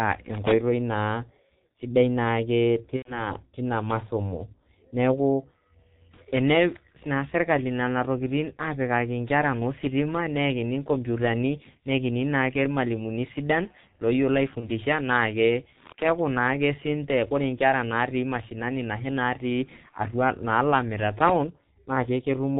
enkoitoi naa sidai naake teina teina masomo. Niaku teneas naake sirkali nena tokitin aapikaki nkera naa ositima neyakini nkomputani, neyakini naake ilmalimuni sidan looyiolo ai fundisha naa keeku naake sii ninche ore nkera natii mashinani ashu natii atua nalamita [cs[ town naa ketumoki